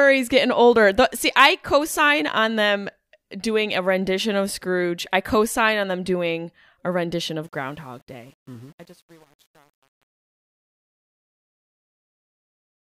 Murray's getting older. The, see, I co-sign on them doing a rendition of Scrooge. I co-sign on them doing a rendition of Groundhog Day. Mm-hmm. I just rewatched Groundhog Day, which is such a good, good movie. Do, here's a